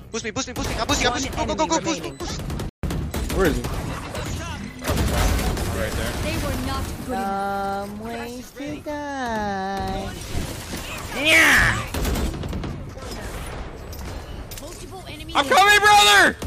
Boost me, boost me, boost me, I'm boosting, I'm boosting. Go, go, go, go, boost, push. Where is he? Right there. They were not good. Some ways to die. Yeah. I'm coming, brother!